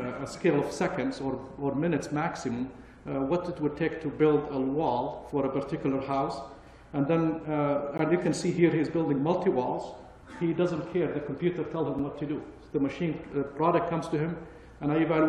uh, a scale of seconds or, or minutes maximum uh, what it would take to build a wall for a particular house. And then uh, and you can see here he's building multi walls he doesn't care. The computer tells him what to do. The machine the uh, product comes to him, and I evaluate